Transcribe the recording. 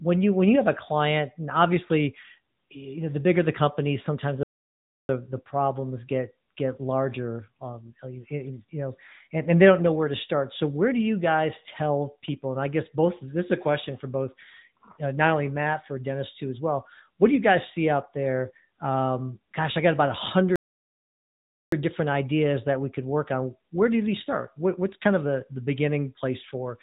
when you when you have a client and obviously you know the bigger the company sometimes the, the problems get get larger um, uh, you know and, and, they don't know where to start so where do you guys tell people and i guess both this is a question for both uh, not only matt for dennis too as well what do you guys see out there um, gosh i got about 100 different ideas that we could work on where do these start what, what's kind of the, the beginning place for